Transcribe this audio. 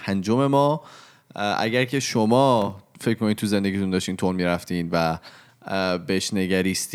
پنجم ما اگر که شما فکر کنید تو زندگیتون داشتین تون میرفتین و بهش نگریستید